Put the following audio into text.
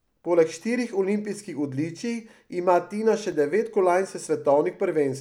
Poleg štirih olimpijskih odličij ima Tina še devet kolajn s svetovnih prvenstev.